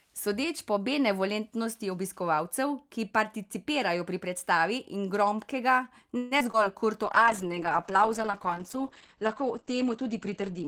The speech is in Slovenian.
Sodeč po benevolentnosti obiskovalcev, ki participirajo pri predstavi, in gromkega, ne zgolj kurtoaznega aplavza na koncu, lahko temu tudi pritrdimo.